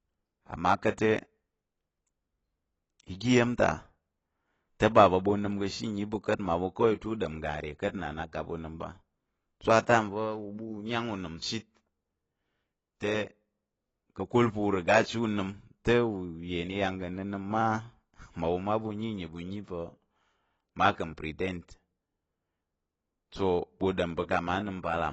Amma ka̱t te oga iya̱m ta te ba pa̱ ɓu nəm ka̱ ashe nyi ɓu ka̱t, mmaɓu kawai te u ɗom ngga nre ka̱t nna ak kang ɓu nəm so a time va̱ u ɓa u yang unəm chit, ka̱kul pa̱ u rega chit u nəm te uyen i yà ka̱ nənəm ma, mmaɓu ma ɓu nyi nyi ɓu nyi pa̱ mma ka̱ pretend so ɓu ɗom pa̱ kang mma nəm pa lap